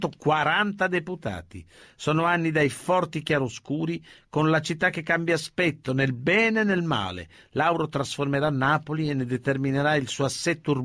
40 deputati. Sono anni dai forti chiaroscuri, con la città che cambia aspetto nel bene e nel male. Lauro trasformerà Napoli e ne determinerà il suo assetto